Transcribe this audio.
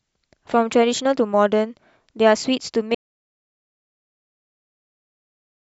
from traditional to modern there are sweets to make